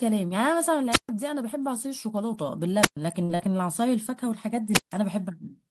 كلام يعني أنا مثلا العلب دي انا بحب عصير الشوكولاته باللبن لكن لكن العصاير الفاكهه والحاجات دي انا بحب